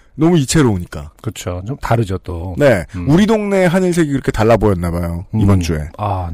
너무 이채로우니까. 그렇죠. 좀 다르죠 또. 네, 음. 우리 동네 하늘색이 그렇게 달라 보였나 봐요 음. 이번 주에. 아